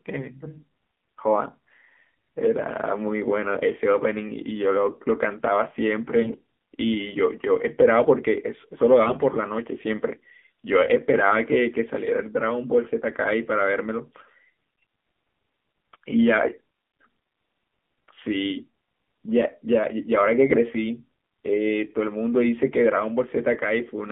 que vendrán. Joa, era muy bueno ese opening y yo lo, lo cantaba siempre y yo, yo esperaba porque es- eso, lo daban por la noche siempre. Yo esperaba que, que saliera el Dragon Ball Z Kai para vérmelo y ya, sí. Ya, ya, y y ahora que crecí, eh, todo el mundo dice que Dragon Ball Z Kai fue una